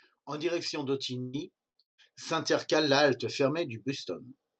En direction d'Ottignies s'intercale la halte fermée du Buston.